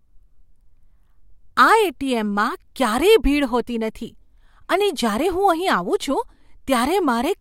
આ એટીએમમાં ક્યારેય ભીડ હોતી નથી અને જ્યારે હું અહીં આવું છું ત્યારે મારે